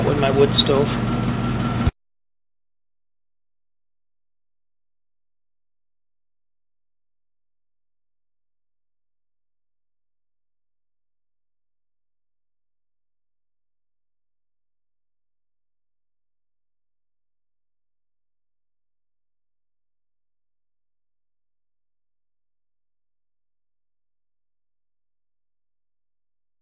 with my wood stove.